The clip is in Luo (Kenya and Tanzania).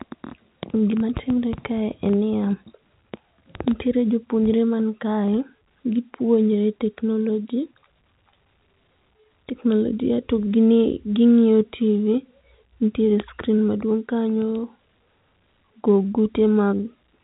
Gima timre kae en nia, nitiere jopuonjre man kae gi puonjre technology, teknolojia to gini, ging'iyo tv nitiere screen maduong' kanyo go gute mag